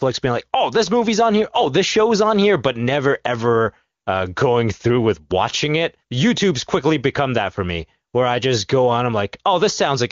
being like, oh, this movie's on here, oh, this show's on here, but never ever uh, going through with watching it. YouTube's quickly become that for me, where I just go on, I'm like, oh, this sounds like